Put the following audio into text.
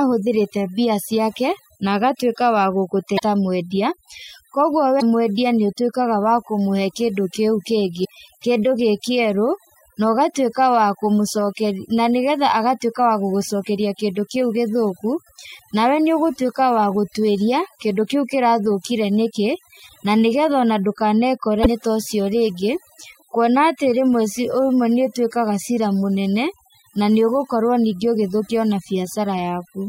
nĩarahũthĩrĩte mbia ciake, na agatuĩka wa gũgũteithia ta mwendia, koguo mwendia nĩũtuĩkaga wa kũmũhe kĩndũ kĩu kĩngĩ, kĩndũ gĩ kĩerũ, nogatuĩka wa kũmũco nanĩgetha agatwĩka wa gũgũcokeia kĩndũ kĩũ gĩthũku, nawe nĩũgũtuĩka wa gũtuĩria, kĩndũ kĩu kĩrathũkire nĩkĩ, nanĩgetha ona ndũkanekore ta ũcio rĩngĩ, kuona atĩ rĩmwe ci, ũmwe nĩũtuĩkaga cira mũnene, nanĩũgũkorwo ningĩ ona ũgĩthũkia ona biacara yaku.